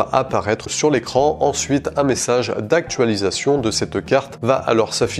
apparaître sur l'écran. Ensuite, un message d'actualisation de cette carte va alors